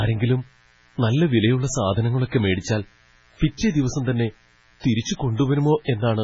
ആരെങ്കിലും നല്ല വിലയുള്ള സാധനങ്ങളൊക്കെ മേടിച്ചാൽ പിറ്റേദിവസം തന്നെ തിരിച്ച് കൊണ്ടുവരുമോ എന്നാണ്